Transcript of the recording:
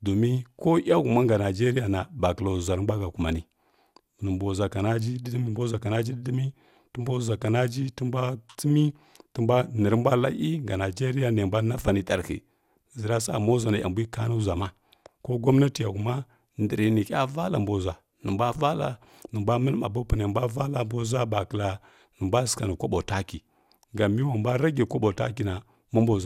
Domin ko iya huma nga nigəria na ba kəllo ʒwa və mbwa ha kuna ni, nə mbw ʒwa kanoti ɗəɗəmi nə mbw ʒwo kanaji ɗəɗəmi tə mbw ʒwa kanaji tə mbw ʒwa kanaji tə nbw ʒwa kanaji tə mbwa tsəmi tə mbwa nə rə mbwa la iyi nga nigəria ninə mbwa nadani tarhəghə, həʒəra sa mo ʒwa na a mbw kani ʒwa ina ko gwamənatiya huma ndəghəri ni hyo vall mbw ʒula, nə mbwa vall nə mbwa valla nə mbwa ma bo nə mbwa bari nə mbwa səgha nə kwabo taki gam mi wa mbwa rəgə kwabo taki na ma mbw ʒwa